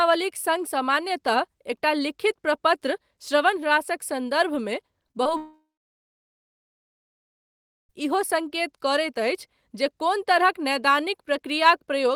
प्रश्नावलीक सङ्ग सामान्यतः एकटा लिखित प्रपत्र श्रवण ह्रासक सन्दर्भमे, बहुमूल्य ईहो सङ्केत करैत अछि, जे कोन तरहक नैदानिक प्रक्रियाक, प्रयोग